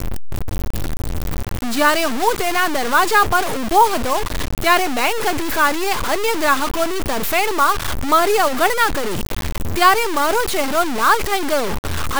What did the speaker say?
જ્યારે હું તેના દરવાજા પર ઊભો હતો ત્યારે બેંક અધિકારીએ અન્ય ગ્રાહકોની તરફેણમાં મારી અવગણના કરી ત્યારે મારો ચહેરો લાલ થઈ ગયો